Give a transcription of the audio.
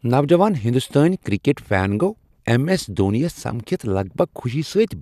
نوجوان ہنٛدستٲنۍ cricket fan گوٚو ایم ایس دھونی یس سمکھِتھ لگ بگ خوشی سۭتۍ